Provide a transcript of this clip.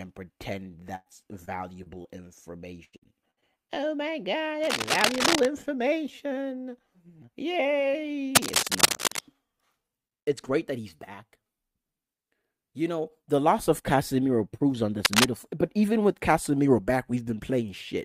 and pretend that's valuable information. Oh my god, that's valuable information. Yay! It's not. It's great that he's back. You know, the loss of Casemiro proves on this middle. But even with Casemiro back, we've been playing shit